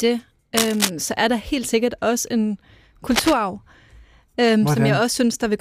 det, øhm, så er der helt sikkert også en kulturarv, øhm, som jeg også synes, der vil